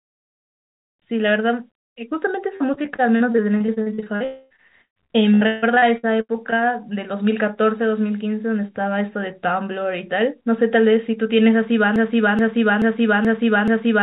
Sí, la verdad, eh, justamente esa música, al menos desde 1975, Eh, me recuerda a esa época del 2014-2015 donde estaba esto de Tumblr y tal. No sé, tal vez si tú tienes así bandas